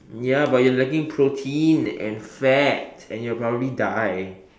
ya but you're lacking protein and fat and you'll probably die